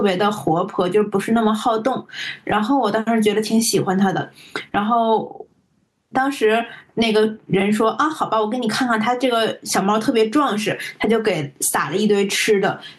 别的活泼，就不是那么好动。然后我当时觉得挺喜欢它的，然后当时那个人说啊，好吧，我给你看看，它这个小猫特别壮实，他就给撒了一堆吃的，